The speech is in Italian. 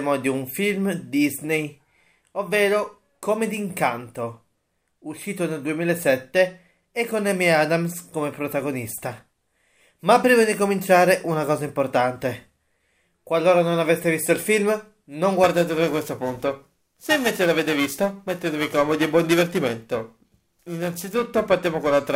di un film Disney, ovvero Come d'incanto, uscito nel 2007 e con Amy Adams come protagonista. Ma prima di cominciare una cosa importante. Qualora non aveste visto il film, non guardatelo da questo punto. Se invece l'avete visto, mettetevi comodi e buon divertimento. Innanzitutto partiamo con la